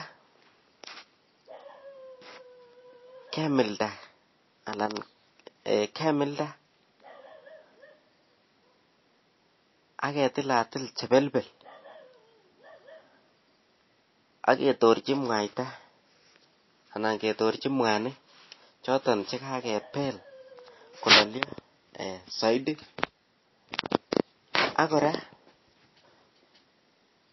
kemilda alan kemilda ak ketilatil chebelbel ak ketorchi mwaita anan ketorechi mwanik choton chegagebeel kololyo soidi ak kora,